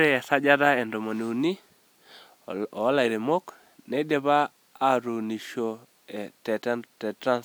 esajata e 30 olairemok neidipa aatuunisho te Trans